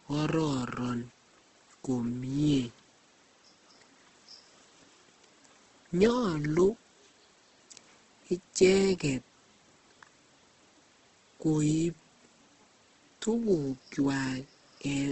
komnye, nyolu icheket koib tukukwak en